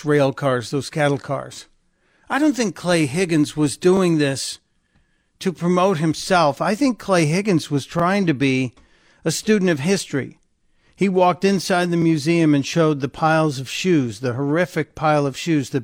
rail cars, those cattle cars. I don't think Clay Higgins was doing this to promote himself. I think Clay Higgins was trying to be a student of history. He walked inside the museum and showed the piles of shoes, the horrific pile of shoes that